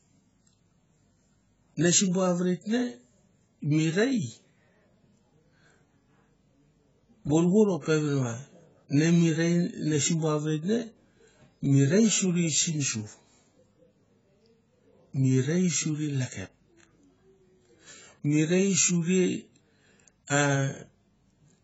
ne simbu avret ne mi rei vorvor o peven va ne mi rei ne simbu avret ne, mi rei suri sinsu mi rei suri lekep, mi rei suri ah